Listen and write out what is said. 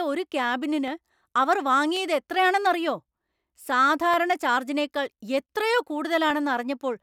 ഒരു കാബിനിന് അവർ വാങ്ങിയത് എത്രയാണെന്നറിയോ; സാധാരണ ചാർജിനേക്കാൾ എത്രയോ കൂടുതലാണെന്ന് അറിഞ്ഞപ്പോൾ